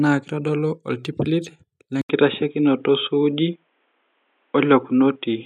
naa keitodolu oltipilit lenkitasheikinoto suuji oelekunoti